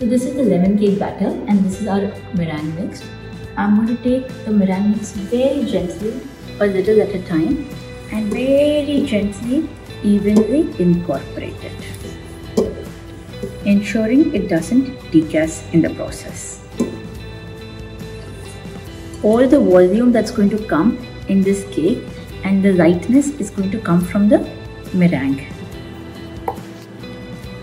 So this is the lemon cake batter and this is our meringue mix. I'm going to take the meringue mix very gently, a little at a time and very gently, evenly incorporate it, ensuring it doesn't degas in the process. All the volume that's going to come in this cake and the lightness is going to come from the meringue.